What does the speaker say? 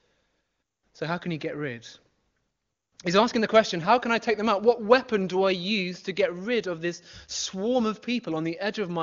So, how can he get rid? He's asking the question how can I take them out? What weapon do I use to get rid of this swarm of people on the edge of my